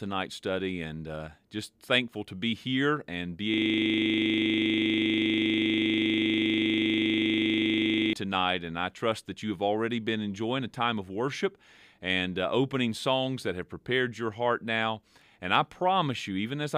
tonight's study and uh, just thankful to be here and be tonight. And I trust that you have already been enjoying a time of worship and uh, opening songs that have prepared your heart now. And I promise you, even as I